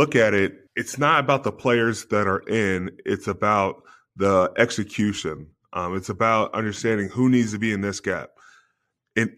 look at it, it's not about the players that are in; it's about the execution. Um, it's about understanding who needs to be in this gap. In